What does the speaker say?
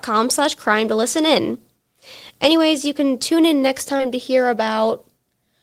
slash crime to listen in. Anyways, you can tune in next time to hear about